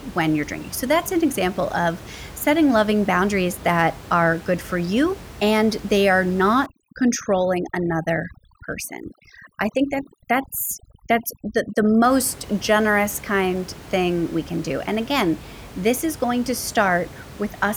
when you're drinking so that's an example of setting loving boundaries that are good for you and they are not controlling another person i think that that's that's the, the most generous kind thing we can do. And again, this is going to start with us